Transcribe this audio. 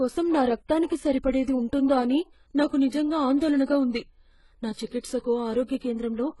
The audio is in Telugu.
కోసం నా రక్తానికి సరిపడేది ఉంటుందా అని నాకు నిజంగా ఆందోళనగా ఉంది. నా చికిత్సకు ఆరోగ్య కేంద్రంలో